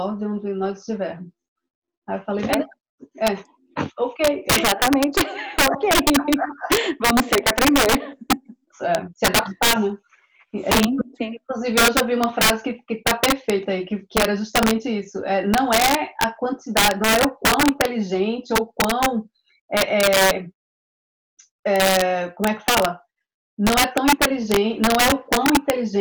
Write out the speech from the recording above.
de onde nós estivermos. Aí eu falei, é. É. Ok. Exatamente. ok. Vamos ter que aprender. É, se adaptar, né? É sim, sim. Inclusive, hoje eu vi uma frase que, que tá perfeita aí, que, que era justamente isso. É, não é a quantidade, não é o quão inteligente ou quão. É, é, é como é que fala? Não é tão inteligente, não é o quão inteligente,